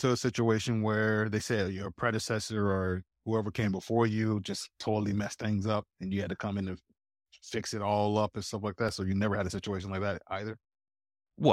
into a situation where they said your predecessor or whoever came before you just totally messed things up and you had to come in and fix it all up and stuff like that. So you never had a situation like that either. Well,